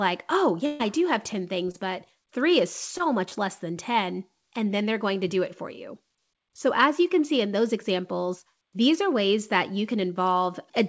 like, oh, yeah, I do have 10 things, but Three is so much less than 10, and then they're going to do it for you. So, as you can see in those examples, these are ways that you can involve